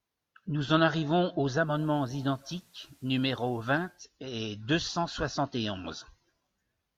Nous en arrivons aux amendements identiques numéros vingt et deux cent soixante et onze.